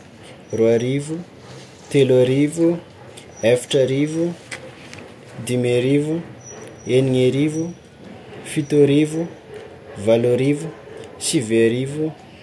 roarivo, teloarivo, efatrarivo, dimarivo, eniniarivo, fito arivo, valo arivo, sivy arivo,